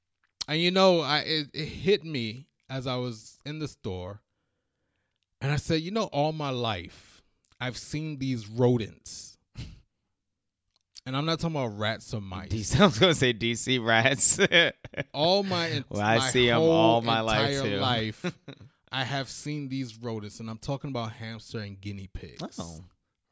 and you know, I it, it hit me as I was in the store, and I said, you know, all my life I've seen these rodents. And I'm not talking about rats or mice. I was gonna say DC rats. all my, well, I my see them all my life, too. life I have seen these rodents, and I'm talking about hamster and guinea pigs. Oh